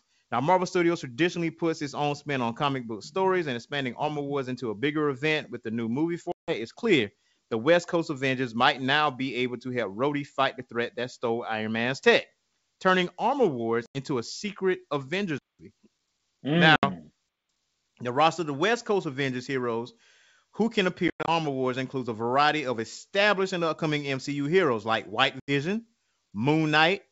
Now, Marvel Studios traditionally puts its own spin on comic book stories, and expanding Armor Wars into a bigger event with the new movie format is clear. The West Coast Avengers might now be able to help Rhodey fight the threat that stole Iron Man's tech, turning Armor Wars into a secret Avengers movie. Mm. Now, the roster of the West Coast Avengers heroes who can appear in Armor Wars includes a variety of established and upcoming MCU heroes like White Vision, Moon Knight,